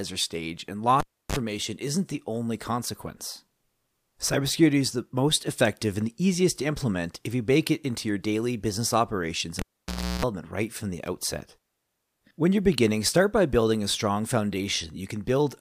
or stage, and loss information isn't the only consequence. Cybersecurity is the most effective and the easiest to implement if you bake it into your daily business operations development right from the outset. When you're beginning, start by building a strong foundation you can build